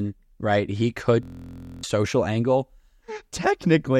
right? He could social angle. Technically,